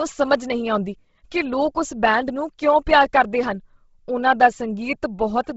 ਸਮਝ ਨਹੀਂ ਆਉਂਦੀ ਕੀ ਲੋਕ ਉਸ ਬੈਂਡ ਨੂੰ ਕਿਉਂ ਪਿਆਰ ਕਰਦੇ ਹਨ। ਉਨ੍ਹਾਂ ਦਾ ਸੰਗੀਤ ਬਹੁਤ